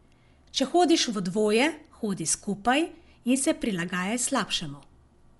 Če hodiš v dvoje, hodi skupaj in se prilagajaj slabšemu.